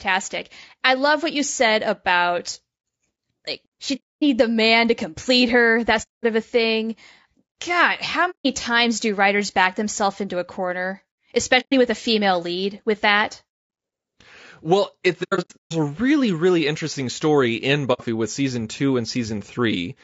fantastic. I love what you said about like she need the man to complete her, that of a thing. God, how many times do writers back themselves into a corner, especially with a female lead with that? Well, if there's there's a really really interesting story in Buffy with season two and season three